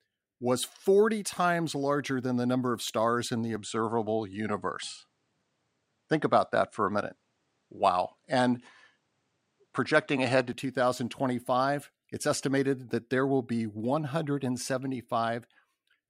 was 40 times larger than the number of stars in the observable universe. Think about that for a minute. Wow. And projecting ahead to 2025, it's estimated that there will be 175